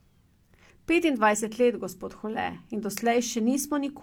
Petindvajset let, gospod Hole, in doslej še nismo